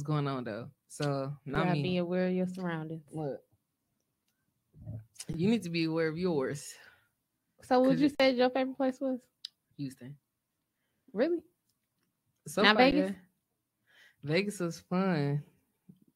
going on though. So not you me. be aware of your surroundings. Look. You need to be aware of yours. So would you say your favorite place was? Houston. Really? So not far, Vegas. Yeah. Vegas was fun.